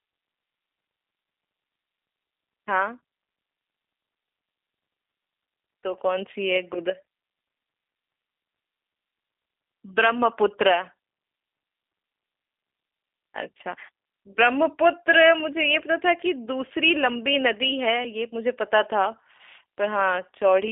हाँ तो कौन सी है गुद ब्रह्मपुत्र अच्छा ब्रह्मपुत्र मुझे ये पता था कि दूसरी लंबी नदी है ये मुझे पता था पर हाँ चौड़ी